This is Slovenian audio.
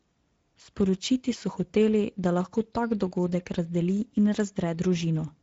Sporočiti so hoteli, da lahko tak dogodek razdeli in razdre družino.